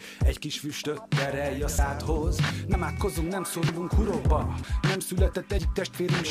Egy kis füstöt terelj a szádhoz Nem átkozunk, nem szorulunk hurokba Nem született egyik testvérünk